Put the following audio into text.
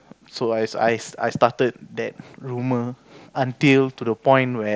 so is I I started that rumor until to the point where